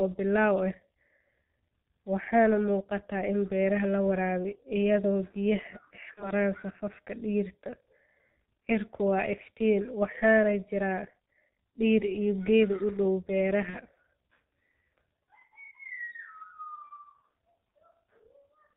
oo bil ah. Waxaana muuqata in beeraha la waraabi iyadoo biyaha ah maraan safafka dhiirta. Cirku wa iftiin waxaanay jira dhiir iyo geedo u dhow beeraha.